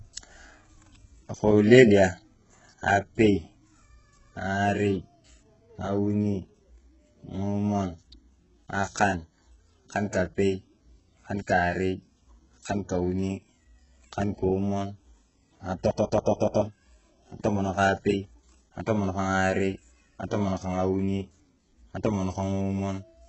Lokolelia, apei, ng’arei, ng’auni, ng’omon, ng’akan, ng'akan, kapei, ng'akan karei, ng'akan kauni, ng'akan komon, ng’atomon, ng’atomon kapei, nga’atomon kang’arei, ng’atomon kang’auni, ng’atomon kang’omon,